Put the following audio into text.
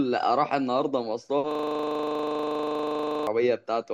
اروح النهارده مواصلات العربيه بتاعتي